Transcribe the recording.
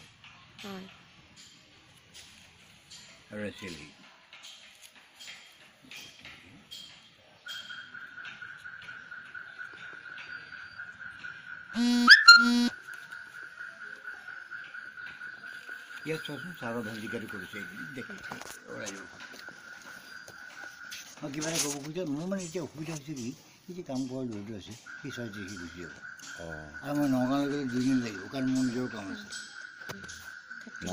নাই আৰু আছিল সি ইয়াত চোৱাচোন চাৰৰ ভেণ্ডিকাৰী কৰিছে দেখিছে মই কিবা এটা ক'ব খুজিছোঁ মোৰ মানে এতিয়া অসুবিধা হৈছে কি সি যে কাম কৰা দৌৰটো আছে সি চাই যে সি গুচি যাব আৰু মই নগাঁৱলৈ গ'লে দুদিন লাগিব কাৰণ মোৰ নিজৰ কাম আছে